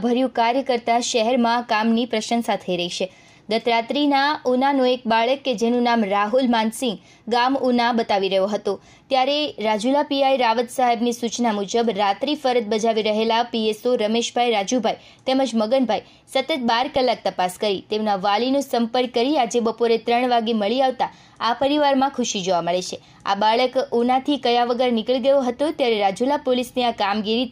કાર્ય કરતા શહેરમાં કામની પ્રશંસા થઈ રહી છે ગતરાત્રિના ઉનાનો એક બાળક કે જેનું નામ રાહુલ માનસિંહ ગામ ઉના બતાવી રહ્યો હતો ત્યારે રાજુલા પીઆઈ રાવત સાહેબની સૂચના મુજબ રાત્રિ ફરજ બજાવી રહેલા પીએસઓ રમેશભાઈ રાજુભાઈ તેમજ મગનભાઈ સતત બાર કલાક તપાસ કરી તેમના વાલીનો સંપર્ક કરી આજે બપોરે ત્રણ વાગે મળી આવતા આ પરિવારમાં ખુશી જોવા મળે છે આ બાળક ઉનાથી કયા વગર નીકળી ગયો હતો ત્યારે રાજુલા પોલીસની આ કામગીરીથી